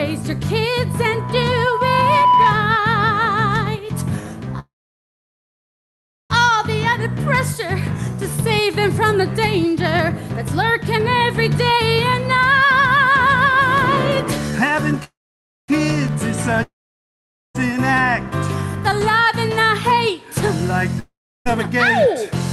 raise your kids and do it right. All the added pressure to save them from the danger that's lurking every day and night. Having kids is such balancing act. The like the of a gate.